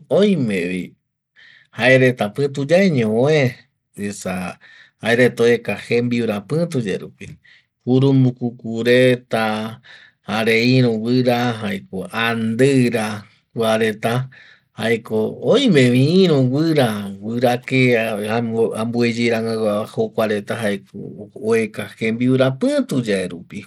oime vi jaereta pituye ño ue esa jaereta ueka jembiura pituye rupi kurumbucucu reta jare iru guira jaeko andira kuareta jaeko oime vi iru guira guira amueyeba rangaguaba jokua reta ueka jembiura pituye rupi